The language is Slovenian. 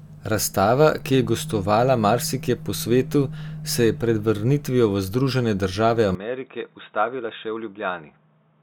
Razstava, ki je gostovala marsikje po svetu, se je pred vrnitvijo v Združene države Amerike ustavila še v Ljubljani.